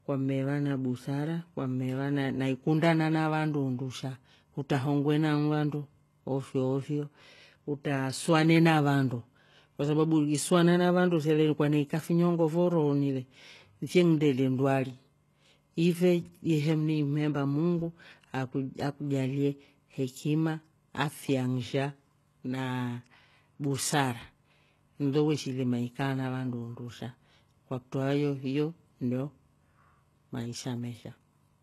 kwammeva na busara. kwa mmeva na ikundana na vandu undusha hutra hongwe na vandru ofyo ofyo utraasuane na vandu kwasabu isuana na vandru se kwaveikya finyingo fyo rohoni fyekundelie ndwarii ife ni mhemba muungu aku- akujalie hekima afya nsha naa busara nlo weshi ilima ikaa na vandu undusha kwakutro hayo- hiyo maisha mesha.